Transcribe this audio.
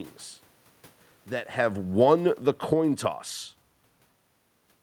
teams that have won the coin toss